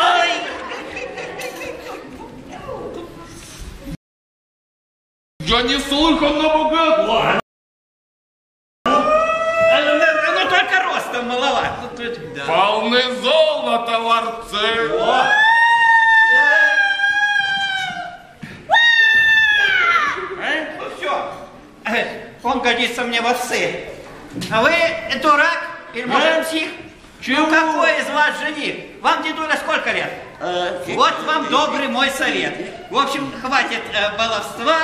Я неслыханно богат. Ладно, э, но ну, э, ну, только ростом маловат. Ну, только, да. Полны золота ларцы. Э, ну все, он годится мне в овцы. А вы, дурак, или может псих? Чего? Ну, какой из вас жених? Вам, дедуля, сколько лет? Э, э, вот вам э, добрый мой совет. В общем, хватит баловства,